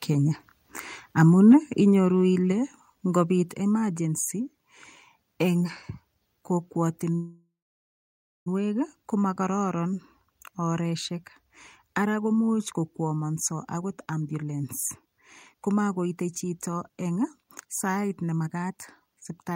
Kenya amun inyoru ile ngopit [ca]emergency eng kokwotinwek komakororon oreshek ara komuch kokwomonso akot ambulance komakoitei chito eng sait nemakat